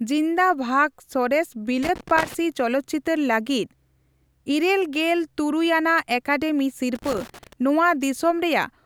ᱡᱤᱱᱫᱟ ᱵᱷᱟᱜ ᱥᱚᱨᱮᱥ ᱵᱤᱞᱟᱹᱛ ᱯᱟᱹᱨᱥᱤ ᱪᱚᱞᱚᱛᱪᱤᱛᱟᱹᱨ ᱞᱟᱹᱜᱤᱫ ᱘᱖ ᱟᱱᱟᱜ ᱮᱠᱟᱰᱮᱢᱤ ᱥᱤᱨᱯᱟᱹᱼᱱᱚᱣᱟ ᱫᱤᱥᱚᱢ ᱨᱮᱭᱟᱜ